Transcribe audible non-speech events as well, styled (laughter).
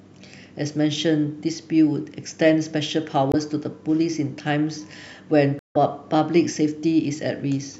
as mentioned this Bill would extend special powers to the police in times when (unintelligible) public safety is at risk